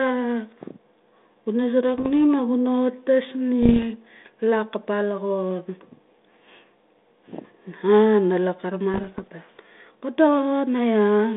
analak ka namarat ka piaat ko doxo naiya